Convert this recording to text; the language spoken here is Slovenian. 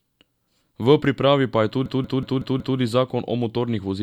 V pripravi pa je tudi zakon o motornih